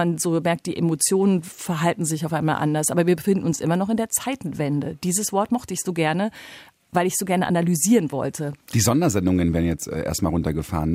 man so merkt, die Emotionen verhalten sich auf einmal anders. Aber wir befinden uns im immer noch in der Zeitenwende. Dieses Wort mochte ich so gerne, weil ich so gerne analysieren wollte. Die Sondersendungen werden jetzt äh, erstmal runtergefahren,